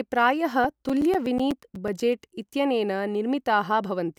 प्रायः तुल्य विनीत बजेट् इत्यनेन निर्मिताः भवन्ति।